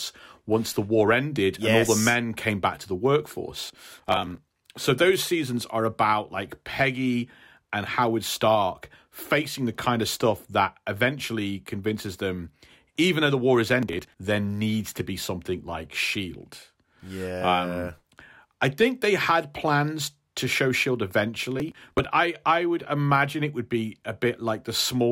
once the war ended yes. and all the men came back to the workforce. Um, so those seasons are about like Peggy and Howard Stark facing the kind of stuff that eventually convinces them, even though the war is ended, there needs to be something like Shield. Yeah. Um, I think they had plans to show Shield eventually, but I I would imagine it would be a bit like the Smallville